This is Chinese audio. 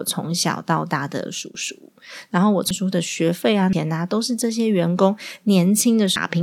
从小到大的叔叔，然后我从书的学费啊、钱啊，都是这些员工年轻的时打拼